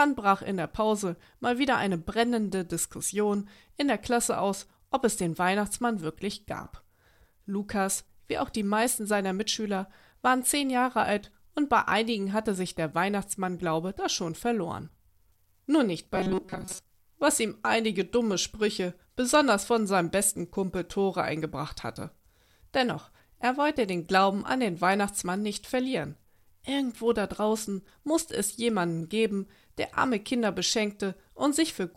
dann brach in der Pause mal wieder eine brennende Diskussion in der Klasse aus, ob es den Weihnachtsmann wirklich gab. Lukas, wie auch die meisten seiner Mitschüler, waren zehn Jahre alt und bei einigen hatte sich der Weihnachtsmann-Glaube da schon verloren. Nur nicht bei Lukas, was ihm einige dumme Sprüche, besonders von seinem besten Kumpel Tore, eingebracht hatte. Dennoch, er wollte den Glauben an den Weihnachtsmann nicht verlieren. Irgendwo da draußen musste es jemanden geben, der arme Kinder beschenkte und sich für